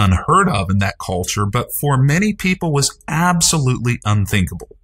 unheard of in that culture, but for many people was absolutely unthinkable.